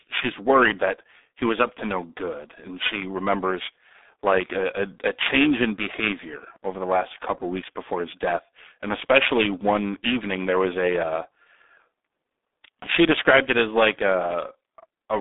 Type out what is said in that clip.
she's worried that he was up to no good, and she remembers like a, a, a change in behavior over the last couple weeks before his death, and especially one evening there was a. Uh, she described it as like a a